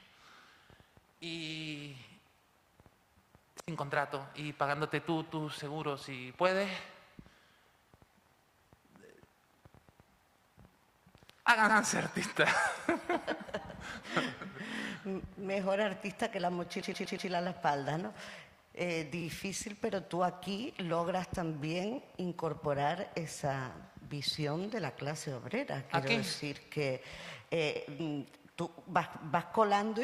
Y sin contrato y pagándote tú tus seguros si puedes háganse artistas. Mejor artista que la mochila a la espalda, ¿no? Eh, difícil, pero tú aquí logras también incorporar esa visión de la clase obrera. Quiero decir que eh, mm, tú vas colando